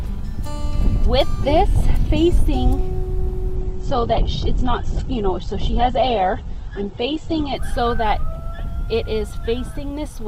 with this facing so that it's not, you know, so she has air, I'm facing it so that it is facing this